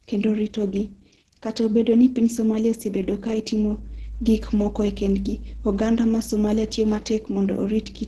kendo ritogi. Kata obedoni piny somalia osebedo ka itimo gik moko kendgi oganda mar, oganda mar somalia tiyo matek mondo orit